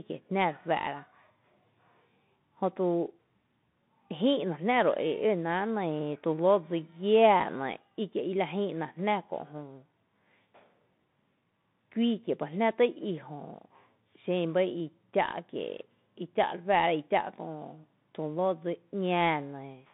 kié’ jná re faa’ra jötu, jïï’ na jná ro’ üná tu lóo dsi giaa ‘nɇɇ’ i kie’ i la jïï’na jná jö kuii kié’ b’a jná tá’ i i jö, xen bá i tⱥ’ kie i tⱥ’ re fⱥⱥ’ra tu lóo dsi ‘ña nɇɇ,